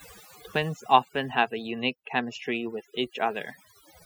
twins often have A unique chemistry with each other